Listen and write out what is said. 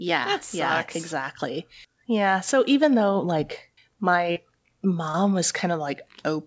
Yeah. Yeah. Exactly. Yeah. So even though like my mom was kind of like